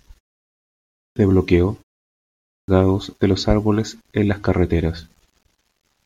de bloqueo colgados de los árboles en las carreteras.